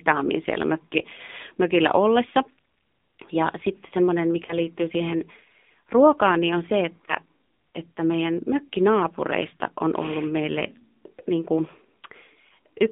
hitaammin siellä mökki, mökillä ollessa. Ja sitten semmoinen, mikä liittyy siihen ruokaan, niin on se, että, että meidän mökkinaapureista on ollut meille niin kuin